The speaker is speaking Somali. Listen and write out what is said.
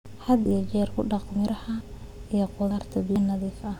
Had iyo jeer ku dhaq miraha iyo khudaarta biyo nadiif ah.